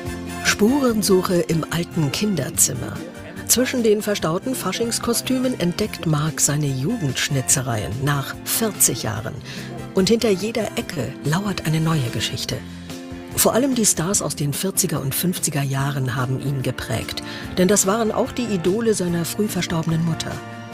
Spurensuche im alten Kinderzimmer. Zwischen den verstauten Faschingskostümen entdeckt Mark seine Jugendschnitzereien nach 40 Jahren. Und hinter jeder Ecke lauert eine neue Geschichte. Vor allem die Stars aus den 40er und 50er Jahren haben ihn geprägt, denn das waren auch die Idole seiner früh verstorbenen Mutter.